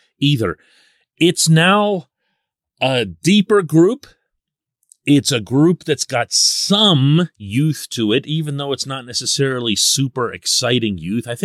either. It's now a deeper group it's a group that's got some youth to it, even though it's not necessarily super exciting youth. I